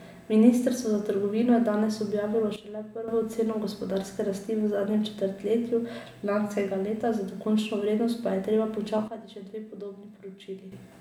Ministrstvo za trgovino je danes objavilo šele prvo oceno gospodarske rasti v zadnjem četrtletju lanskega leta, za dokončno vrednost pa je treba počakati še dve podobni poročili.